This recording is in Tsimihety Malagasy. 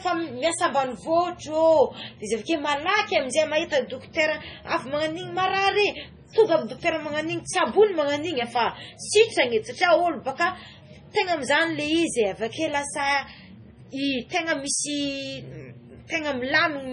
efa miasa ambanivohotro izy avekeo malaky amizay mahita dokotera avy magnagno igny marary igny tonga avy dokotera magnagno igny tsaboigny magnagno igny fa sitragna edy é satria olo mbakà tegna mizahy lay izy é avake lasà i tegna misy m tegna milamigna